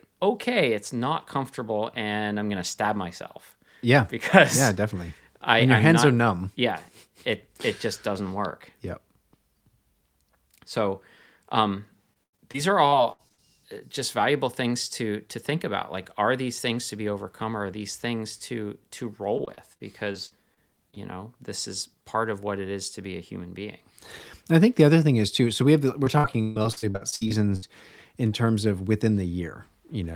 okay, it's not comfortable, and I'm gonna stab myself. Yeah. Because yeah, definitely. I, and your I'm hands not, are numb. Yeah. It it just doesn't work. Yep. So, um, these are all uh, just valuable things to to think about. Like, are these things to be overcome, or are these things to to roll with? Because you know, this is part of what it is to be a human being. I think the other thing is too. So we have the, we're talking mostly about seasons in terms of within the year. You know,